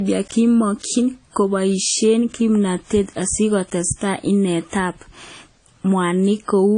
kimongin koboishen kipnotet asikotestai inet tab mwanik kou